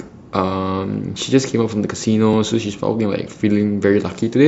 um she just came out from the casino so she's probably like feeling very lucky today